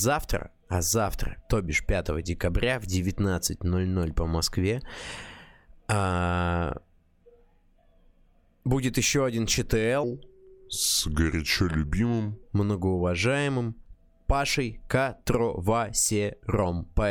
завтра, а завтра, то бишь 5 декабря в 19.00 по Москве, а Будет еще один ЧТЛ с горячо любимым, многоуважаемым Пашей Катровасером.